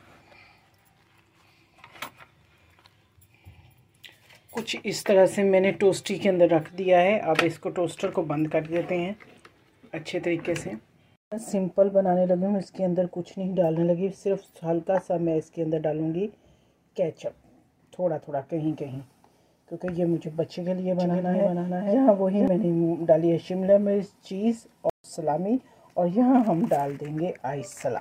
कुछ इस तरह से मैंने टोस्टी के अंदर रख दिया है अब इसको टोस्टर को बंद कर देते हैं अच्छे तरीके से सिंपल बनाने लगी हूँ इसके अंदर कुछ नहीं डालने लगी सिर्फ हल्का सा मैं इसके अंदर डालूँगी कैचअप थोड़ा थोड़ा कहीं कहीं क्योंकि ये मुझे बच्चे के लिए बनाना है यहाँ वही मैंने डाली है शिमला मिर्च चीज़ सलामी और यहाँ हम डाल देंगे आइस सला